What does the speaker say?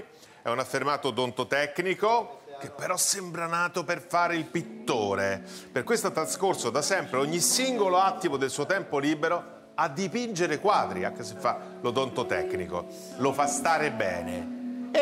è un affermato odontotecnico che però sembra nato per fare il pittore. Per questo ha trascorso da sempre ogni singolo attimo del suo tempo libero a dipingere quadri, anche se fa l'odontotecnico. Lo fa stare bene.